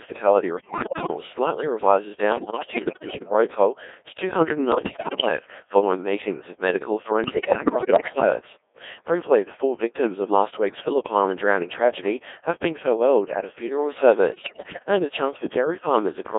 Fatality Review Panel slightly revises down last year's official road toll to 295, following meetings of medical, forensic, and road experts. Briefly, the four victims of last week's Phillip Island drowning tragedy have been farewelled at a funeral service, and a chance for dairy farmers across